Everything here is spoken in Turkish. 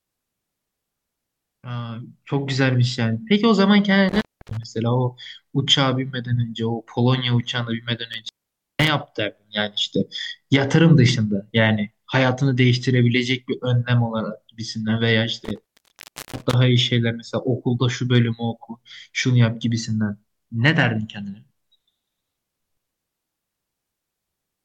Aa, çok güzelmiş yani. Peki o zaman kendine mesela o uçağa binmeden önce o Polonya uçağına binmeden yap derdin yani işte yatırım dışında yani hayatını değiştirebilecek bir önlem olarak gibisinden veya işte daha iyi şeyler mesela okulda şu bölümü oku şunu yap gibisinden ne derdin kendine?